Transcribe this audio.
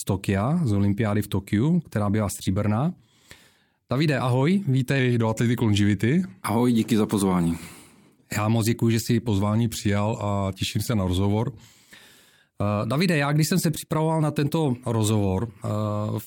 Tokia, z olympiády v Tokiu, která byla stříbrná. Davide, ahoj, vítej do Atletic Longevity. Ahoj, díky za pozvání. Já moc děkuji, že jsi pozvání přijal a těším se na rozhovor. Eh, Davide, já když jsem se připravoval na tento rozhovor, eh,